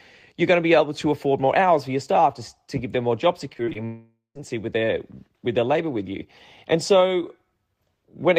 you're going to be able to afford more hours for your staff to, to give them more job security and consistency with their with their labor with you. And so when